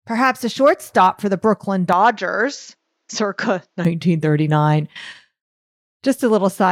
perhaps a shortstop for the Brooklyn Dodgers circa 1939. Just a little side